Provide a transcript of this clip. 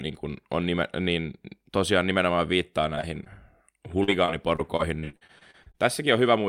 niin kun on nime, niin tosiaan nimenomaan viittaa näihin huligaaniporukoihin, niin tässäkin on hyvä